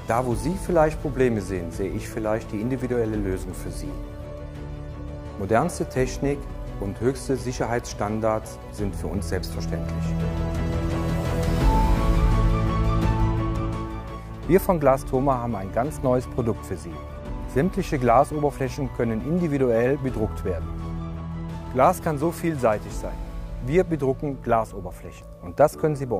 Da, wo Sie vielleicht Probleme sehen, sehe ich vielleicht die individuelle Lösung für Sie. Modernste Technik und höchste Sicherheitsstandards sind für uns selbstverständlich. Wir von Glas haben ein ganz neues Produkt für Sie. Sämtliche Glasoberflächen können individuell bedruckt werden. Glas kann so vielseitig sein. Wir bedrucken Glasoberflächen und das können Sie bei